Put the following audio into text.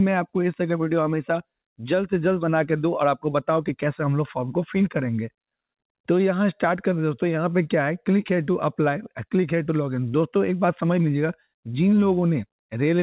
मैं आपको इस तरह का वीडियो हमेशा जल्द से जल्द बना के दूँ और आपको बताओ कि कैसे हम लोग फॉर्म को फिल करेंगे तो यहाँ स्टार्ट करते दोस्तों यहाँ पे क्या है click here to apply click here to log in दोस्तों एक बात समझ लीजिएगा जिन लोगों ने रेलवे